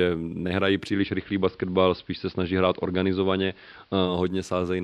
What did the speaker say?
nehrají příliš rychlý basketbal, spíš se snaží hrát organizovaně, uh, hodně sázejí